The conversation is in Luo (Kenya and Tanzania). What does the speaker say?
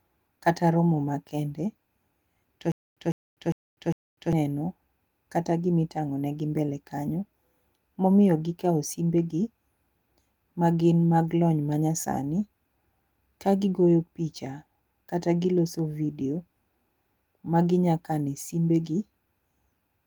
kata romo makende. To gineno, kata gima itang'onegi mbele kanyo. Momiyo gikawo simbegi magin mag lony manyasani, ka gigoyo picha kata giloso video maginya kane simbegi,